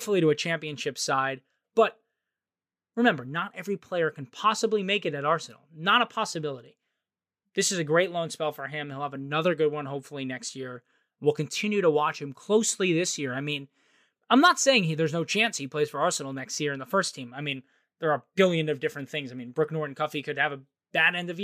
hopefully to a championship side. But remember, not every player can possibly make it at Arsenal. Not a possibility. This is a great loan spell for him. He'll have another good one hopefully next year. We'll continue to watch him closely this year. I mean, I'm not saying he, there's no chance he plays for Arsenal next year in the first team. I mean, there are a billion of different things. I mean, Brooke Norton Cuffy could have a bad end of